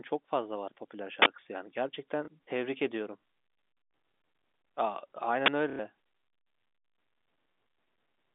çok fazla var popüler şarkısı yani. Gerçekten tebrik ediyorum. Aa, aynen öyle.